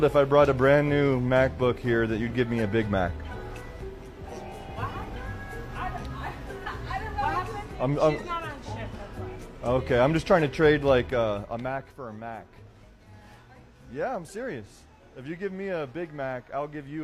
if I brought a brand new MacBook here that you'd give me a Big Mac. I'm, I'm, okay, I'm just trying to trade like a, uh, a, Mac for a Mac. Yeah, I'm serious. If you give me a Big Mac, I'll give you